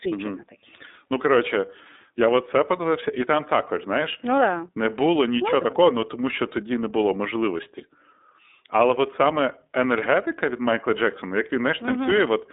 світ вже не такий. Ну коротше. Я от це подивився, і там також, знаєш, ну, да. не було нічого ну, такого, ну тому що тоді не було можливості. Але от саме енергетика від Майкла Джексона, як він знаєш, танцює, угу. от